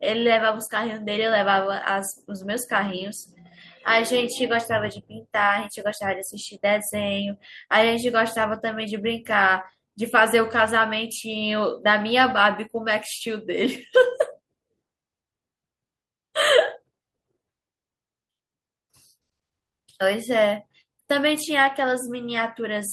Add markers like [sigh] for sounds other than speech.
Ele levava os carrinhos dele, eu levava as, os meus carrinhos. A gente gostava de pintar, a gente gostava de assistir desenho, a gente gostava também de brincar, de fazer o casamentinho da minha Barbie com o Max Steel dele. [laughs] Pois é. Também tinha aquelas miniaturazinhas,